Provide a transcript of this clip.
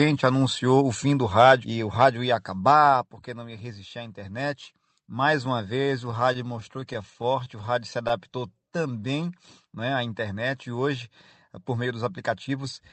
gente anunciou o fim do rádio rádio e o rádio ia acabar porque não ia resistir à internet. Mais uma vez, o rádio mostrou que é forte, o rádio se adaptou também né, à internet e hoje por meio dos aplicativos,